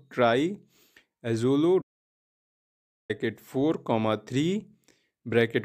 try एजोलो bracket four comma three bracket